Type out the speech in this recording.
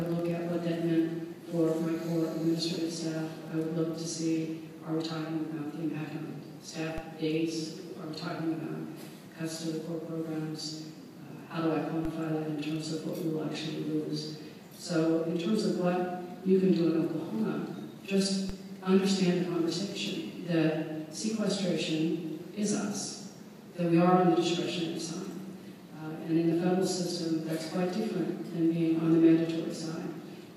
look at what that meant for my core administrative staff. I would look to see are we talking about days are we talking about? Cuts to the core programs? Uh, how do I quantify that in terms of what we will actually lose? So in terms of what you can do in Oklahoma, just understand the conversation that sequestration is us, that we are on the discretionary side Uh, and in the federal system, that's quite different than being on the mandatory side.